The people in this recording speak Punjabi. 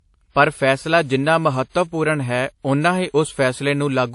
ਪਰ ਫੈਸਲਾ ਜਿੰਨਾ ਮਹੱਤਵਪੂਰਨ ਹੈ, ਉਨਾ ਹੀ ਉਸ ਫੈਸਲੇ ਨੂੰ ਲਾਗੂ